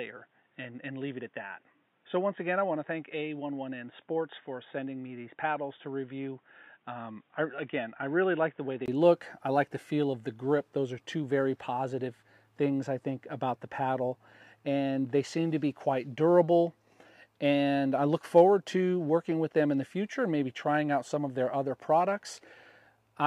player and, and leave it at that. So once again, I want to thank A11N Sports for sending me these paddles to review. Um, I, again, I really like the way they look. I like the feel of the grip. Those are two very positive things, I think, about the paddle. And they seem to be quite durable. And I look forward to working with them in the future and maybe trying out some of their other products.